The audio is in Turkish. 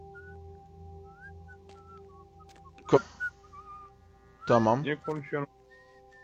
Tamam. Niye konuşuyorsun